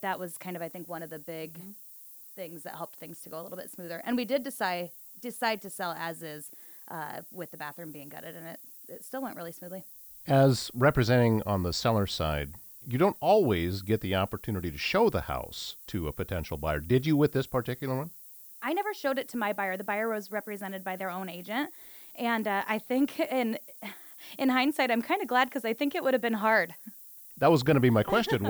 that was kind of, I think, one of the big mm-hmm. things that helped things to go a little bit smoother. And we did decide decide to sell as is uh, with the bathroom being gutted and it, it still went really smoothly as representing on the seller side, you don't always get the opportunity to show the house to a potential buyer. Did you with this particular one? I never showed it to my buyer. The buyer was represented by their own agent, and uh, I think in in hindsight, I'm kind of glad because I think it would have been hard. that was going to be my question